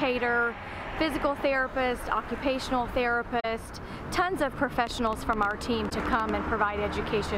educator, physical therapist, occupational therapist, tons of professionals from our team to come and provide education